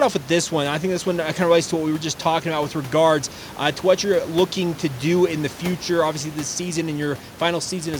off with this one. I think this one uh, kind of relates to what we were just talking about with regards uh, to what you're looking to do in the future. Obviously, this season and your final season as